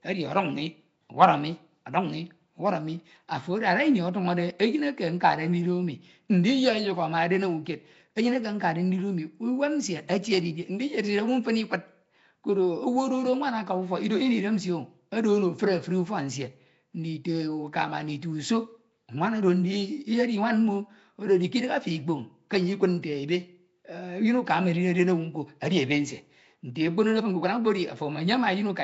edi ọduk mi ọwọrọ mi, ọduk mi ọwọrọ mi, afo adada ini ọduñode eyin eke nkade ndido mi, ndi Iyoyukhọ ma den owu kied eyin eke nkade ndido mi ndi Iyoyukhọ ma den owu kied, uwem nsie etie didie ndi Iyedi owu mfen Ikud koro owu odode nwan aka ufọk, Idoho Ino Idem nsie o odo ono efuri efuri ufọk nsie, odo ono efuri efuri ufọk nsie, ndito uka ma ndito uso, nwan odo nde eyedi nwam mmo odo edi k’idihe afo Ikpoñ ke enye Ikud nte ebe, eyin uka emi edide eden owu edi ebe nsie, nte ekponode fin nkukura mkpo edi afo enye ma eyin uka